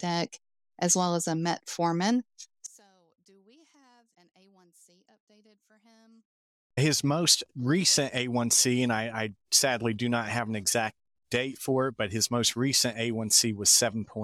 as well as a metformin. So, do we have an A1C updated for him? His most recent A1C, and I, I sadly do not have an exact date for it, but his most recent A1C was 7.8%.